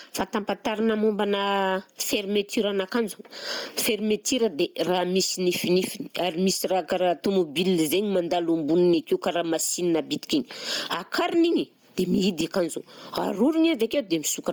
Fantampantarina mombanà fermeturen'akanjo, fermeture dia raha misy nifinifiny, ary misy raha karaha tômôbila zegny mandalo amboniny akeo karaha masinina bitika iny, akarina iny dia mihidy akanjo, arorona i avy akeo dia misokatra